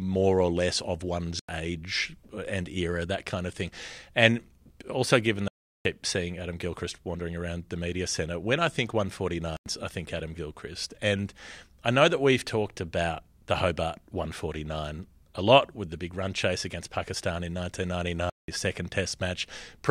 more or less of one's age and era, that kind of thing. And also given keep seeing Adam Gilchrist wandering around the media center, when I think 149s, I think Adam Gilchrist. And I know that we've talked about the Hobart 149 a lot with the big run chase against Pakistan in 1999, his second test match,